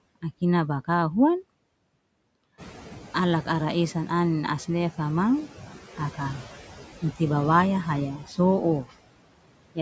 akina baka huan ala ara esan anin, asnefa maun aka um tibawaya haya so'uf,